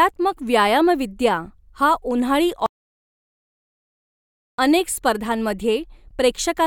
कलात्मक व्यायामविद्या हा उन्हाळी अनेक स्पर्धांमध्ये प्रेक्षकांचा